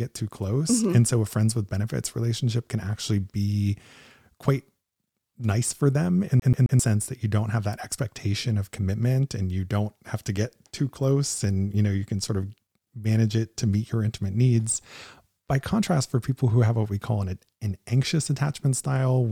get too close. Mm-hmm. And so a friends with benefits relationship can actually be quite nice for them in sense that you don't have that expectation of commitment and you don't have to get too close and you know you can sort of manage it to meet your intimate needs by contrast for people who have what we call an, an anxious attachment style